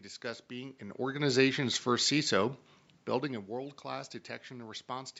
discuss being an organization's first CISO, building a world class detection and response